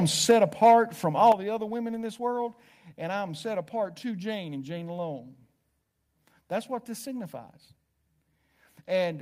set apart from all the other women in this world, and I am set apart to Jane and Jane alone. That's what this signifies. And